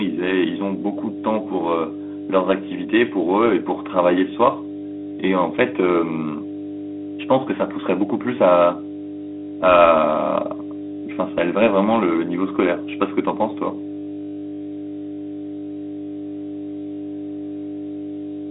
ils, aient- ils ont beaucoup de temps pour euh, leurs activités, pour eux et pour travailler le soir. Et en fait, euh, je pense que ça pousserait beaucoup plus à, à... Enfin, ça élèverait vraiment le, le niveau scolaire. Je sais pas ce que t'en penses, toi.